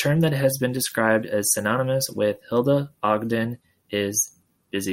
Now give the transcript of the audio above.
term that has been described as synonymous with Hilda Ogden is